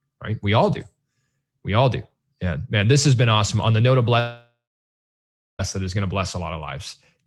right? We all do. We all do. And man, this has been awesome. On the note of blessing that is going to bless a lot of lives.